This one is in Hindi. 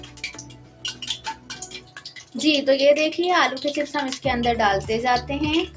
जी तो ये देखिए आलू के चिप्स हम इसके अंदर डालते जाते हैं